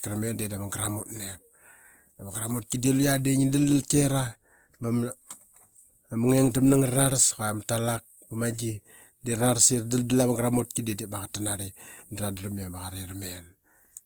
da ngaranging damna dapkua ngarararas iqua ma talak ba ma gi de rararlas i ra daldal ama gramutki. De diip ama qaqet ta narli qiknak